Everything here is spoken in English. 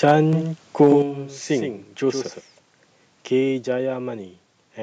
Chan Khun Sing Joseph K Jayamani